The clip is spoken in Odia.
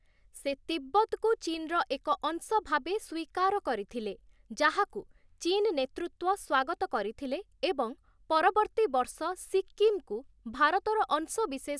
ସେ ତିବ୍ବତକୁ ଚୀନର ଏକ ଅଂଶ ଭାବେ ସ୍ୱୀକାର କରିଥିଲେ, ଯାହାକୁ ଚୀନ ନେତୃତ୍ୱ ସ୍ୱାଗତ କରିଥିଲେ ଏବଂ ପରବର୍ତ୍ତୀ ବର୍ଷ ସିକ୍କିମକୁ ଭାରତର ଅଂଶବିଶେଷ